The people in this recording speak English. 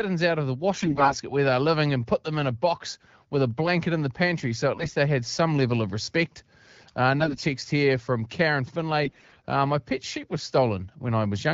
kittens out of the washing basket where they're living and put them in a box with a blanket in the pantry. So at least they had some level of respect. Uh, another text here from Karen Finlay. Uh, my pet sheep was stolen when I was